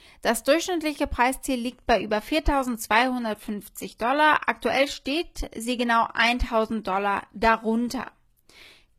Das durchschnittliche Preisziel liegt bei über 4.250 Dollar. Aktuell steht sie genau 1.000 Dollar darunter.